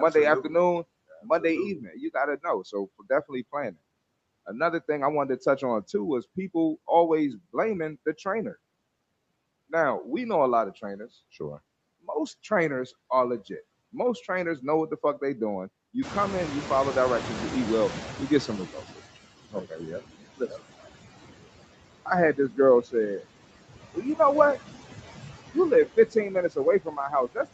Monday afternoon, Absolutely. Monday evening. You got to know. So definitely planning. Another thing I wanted to touch on too was people always blaming the trainer. Now, we know a lot of trainers. Sure. Most trainers are legit. Most trainers know what the fuck they doing. You come in, you follow directions, you eat well, you get some results with the trainer. Right? Okay, yeah. Mm-hmm. Listen, yep. man. I had this girl said, Well, you know what? You live 15 minutes away from my house. That's too